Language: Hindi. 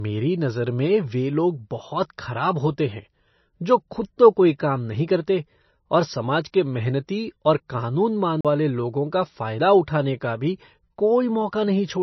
मेरी नज़र में वे लोग बहुत खराब होते हैं जो खुद तो कोई काम नहीं करते और समाज के मेहनती और कानून मानने वाले लोगों का फायदा उठाने का भी कोई मौका नहीं